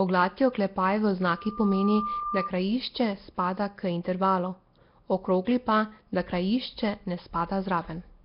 Oglati oklepaj v oznaki pomeni, da krajišče spada k intervalu, okrogli pa, da krajišče ne spada zraven.